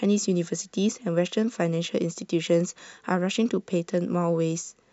Chinese universities and western financial institutions are rushing to patent more ways